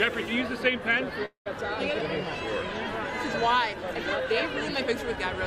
Jeffrey, do you use the same pen? This is why. they ruined my picture with Gabriel,